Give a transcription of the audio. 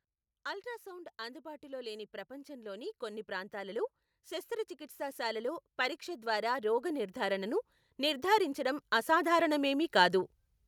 Ultrasound అందుబాటులో లేని ప్రపంచంలోని కొన్ని ప్రాంతాలలో, శస్త్రచికిత్సా శాలలో పరీక్ష ద్వారా రోగ నిర్ధారణను నిర్ధారించడం అసాధారణమేమీ కాదు.